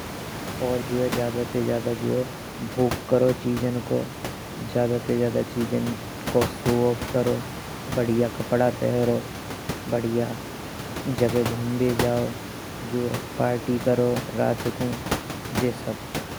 और जो है, ज्यादा ते ज्यादा भोग करो चीजन को ज्यादा ते ज्यादा चीज ना को शोऑफ़ करो बढ़िया कपड़ो पहनवो बढ़िया जगह घूमवो जाओ जो है। पार्टी करो रात कू जे सब।